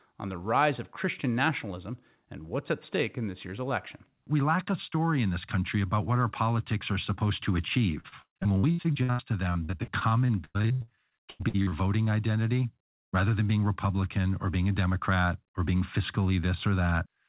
on the rise of Christian nationalism and what's at stake in this year's election. We lack a story in this country about what our politics are supposed to achieve. And when we suggest to them that the common good can be your voting identity, rather than being Republican or being a Democrat or being fiscally this or that,